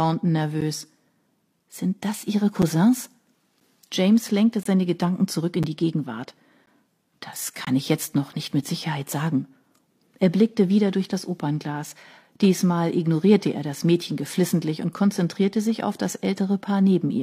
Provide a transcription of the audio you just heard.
Thornton nervös. Sind das Ihre Cousins? James lenkte seine Gedanken zurück in die Gegenwart. Das kann ich jetzt noch nicht mit Sicherheit sagen. Er blickte wieder durch das Opernglas. Diesmal ignorierte er das Mädchen geflissentlich und konzentrierte sich auf das ältere Paar neben